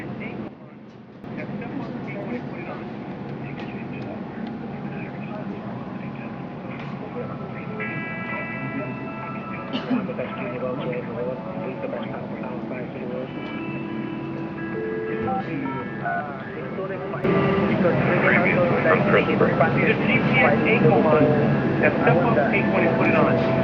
take command, the step up peak when you put it on.